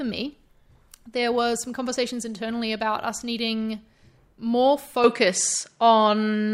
me, there was some conversations internally about us needing more focus on